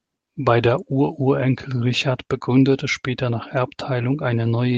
Beider Ururenkel Richard begründete später nach Erbteilung eine neue